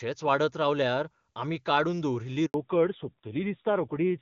अशेच वाडत रावल्यार आमी काडून दवरिल्ली रोकड सोंपतली दिसता रोकडीच.